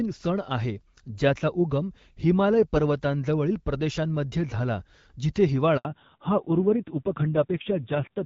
सण आहे ज्याचा उगम हिमालय पर्वतांजवळील प्रदेशांमध्ये झाला जिथे हिवाळा हा उर्वरित उपखंडापेक्षा जास्त